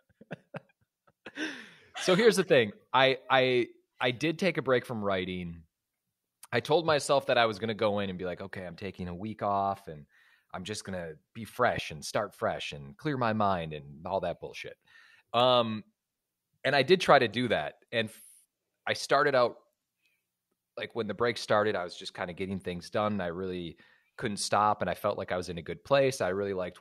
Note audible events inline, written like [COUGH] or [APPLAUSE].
[LAUGHS] so here's the thing. I I I did take a break from writing I told myself that I was going to go in and be like, okay, I'm taking a week off and I'm just going to be fresh and start fresh and clear my mind and all that bullshit. Um, and I did try to do that. And I started out like when the break started, I was just kind of getting things done. I really couldn't stop and I felt like I was in a good place. I really liked